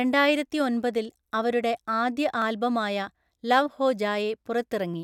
രണ്ടായിരത്തിഒന്‍പതില്‍, അവരുടെ ആദ്യ ആൽബമായ ലവ് ഹോ ജായേ പുറത്തിറങ്ങി.